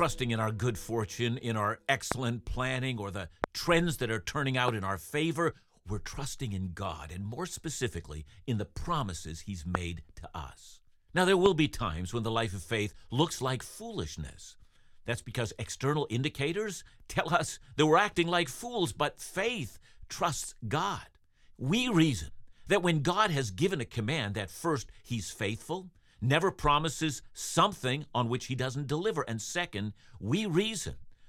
trusting in our good fortune, in our excellent planning, or the trends that are turning out in our favor. We're trusting in God, and more specifically, in the promises He's made to us. Now, there will be times when the life of faith looks like foolishness. That's because external indicators tell us that we're acting like fools, but faith trusts God. We reason that when God has given a command, that first, He's faithful, never promises something on which he doesn't deliver. And second, we reason